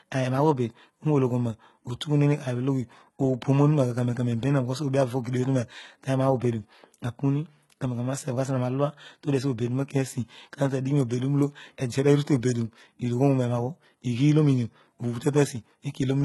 eroa bhe be malogh roa otugbal oparabi ologbi obuom obuma kamen tareh benan euo oobol auo ogir omuma te mobho obedum ka kamen okool ba sbh bha zina mahia ro digh esio obho obedum akio asi obho kedio na tuadighi mobedum lo edu ara you obedum eloghol urou memal ighi lophi obo tadu abi teki